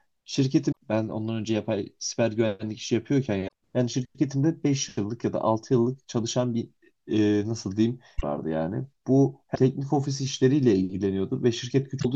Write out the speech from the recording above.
şirketimde ben ondan önce yapay siber güvenlik işi yapıyorken yani yani şirketimde 5 yıllık ya da 6 yıllık çalışan bir e, nasıl diyeyim vardı yani. Bu teknik ofis işleriyle ilgileniyordu ve şirket küçük olduğu